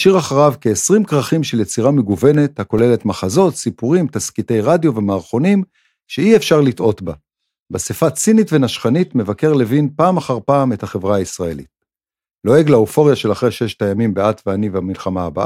השאיר אחריו כ-20 כרכים של יצירה מגוונת, הכוללת מחזות, סיפורים, תסקיטי רדיו ומערכונים, שאי אפשר לטעות בה. בשפה צינית ונשכנית מבקר לוין פעם אחר פעם את החברה הישראלית. לועג לאופוריה של אחרי ששת הימים ב"את ואני והמלחמה הבאה",